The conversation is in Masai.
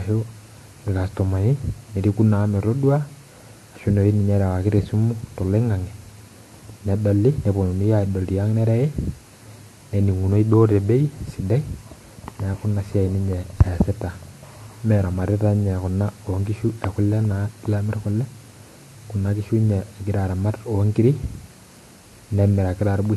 ashu ilkastomani, neriki naa pookin metodua, ashu erewaki te simu toloingange, nedoli nepuonunui aadol tiang' nereewi. neningunoi duo te bei sidai. neeku Ina siai ninye eesita. eramatita Kuna nkishu ekule pee elo amir kule. kuna kishu ninye egira aramat oo nkiri, nemiraki taa